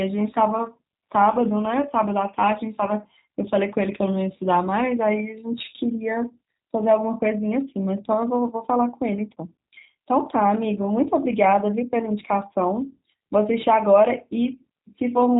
a gente estava sábado, né? Sábado à tarde, a gente estava. Eu falei com ele que eu não ia estudar mais, aí a gente queria fazer alguma coisinha assim, mas então eu vou, vou falar com ele então. Então tá, amigo, muito obrigada, viu, pela indicação. Vou assistir agora e se for